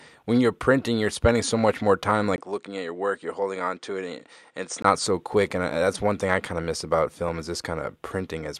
when you're printing you're spending so much more time like looking at your work you're holding on to it and, and it's not so quick and I, uh, that's one thing i kind of miss about film is this kind of printing as